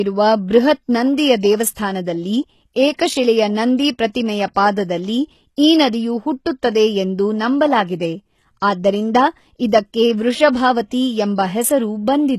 ಬೃಹತ್ ನಂದಿಯ ದೇವಸ್ಥಾನದಲ್ಲಿ ಏಕಶಿಲೆಯ ನಂದಿ ಪ್ರತಿಮೆಯ ಪಾದದಲ್ಲಿ ಈ ನದಿಯು ಹುಟ್ಟುತ್ತದೆ ಎಂದು ನಂಬಲಾಗಿದೆ, ಆದ್ದರಿಂದ ಇದಕ್ಕೆ ವೃಷಭಾವತಿ ಎಂಬ ಹೆಸರು ಬಂದಿದೆ.